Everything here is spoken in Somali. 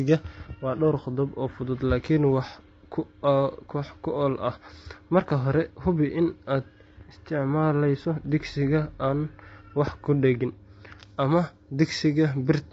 waa dhowr qodob oo fudud laakiin wax ku ool ah:Marka hore, hubi in aad isticmaalayso digsiga aan wax ku dhegin ama digsiga birta